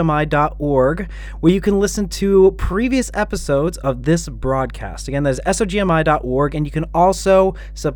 sogmi.org, where you can listen to previous episodes of this broadcast. Again, that's sogmi.org, and you can also